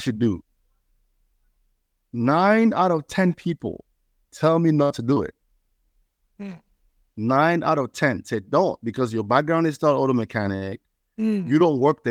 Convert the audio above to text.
should do? Nine out of 10 people tell me not to do it. Mm. Nine out of 10 say don't because your background is not auto mechanic. Mm. You don't work there.